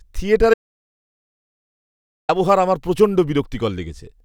থিয়েটারে ব্যবহার আমার প্রচণ্ড বিরক্তিকর লেগেছে।